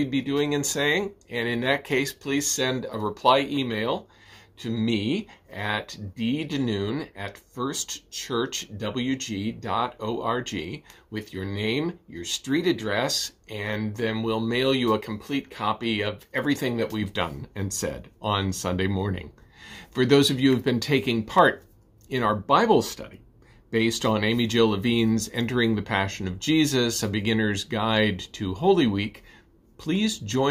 we'd be doing and saying, and in that case, please send a reply email to me at ddenoon at firstchurchwg.org with your name, your street address, and then we'll mail you a complete copy of everything that we've done and said on Sunday morning. For those of you who've been taking part in our Bible study, based on Amy Jill Levine's Entering the Passion of Jesus, A Beginner's Guide to Holy Week, please join